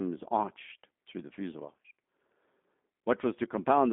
arched through the fuselage. What was to compound the